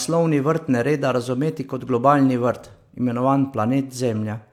naslovni vrt nereda razumeti kot globalni vrt, imenovan planet Zemlja.